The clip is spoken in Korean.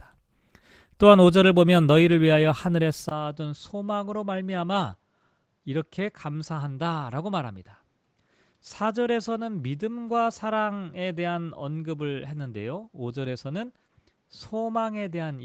또한 5절을 보면 너희를 위하여 하늘에 쌓아둔 소망으로 말미암아 이렇게 감사한다라고 말합니다. 4절에서는 믿음과 사랑에 대한 언급을 했는데요. 5절에서는 소망에 대한